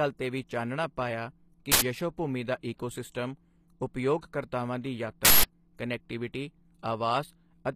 ਗੱਲ ਤੇ ਵੀ ਚਾਨਣਾ ਪਾਇਆ ਕਿ ਯਸ਼ੋਭੂਮੀ ਦਾ ਈਕੋਸਿਸਟਮ ਉਪਯੋਗਕਰਤਾਵਾਂ ਦੀ ਯਾਤਰਾ, ਕਨੈਕਟੀਵਿਟੀ, ਆਵਾਸ